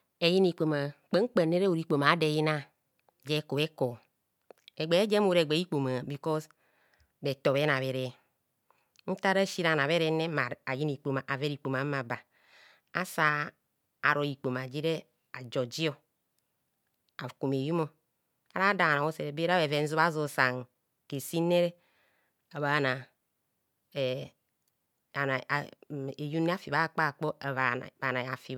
Eyina ikpoma kpam kpam ne ora ikpoma ado eyina je kubho ekor egba jem ora egba ikpom a bkos bheto bhena bhere nta rasi ranabhere mma vera ikpoma mma aba asa aro ikpoma jire ajo akum iyum ara do bhana usere bera san bhe zubha zu hesinere (starmering) abhana eyumne afi bha kpa kpo ava bhanai afibho